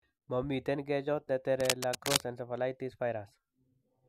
Momiten kechot netere La Crosse encephalities virus